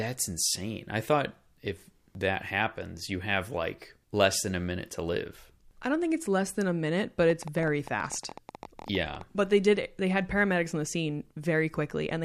That's insane. I thought if that happens, you have like less than a minute to live. I don't think it's less than a minute, but it's very fast. Yeah. But they did, they had paramedics on the scene very quickly and